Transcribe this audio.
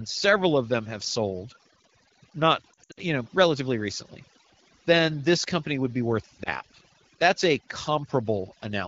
several of them have sold not you know relatively recently then this company would be worth that that's a comparable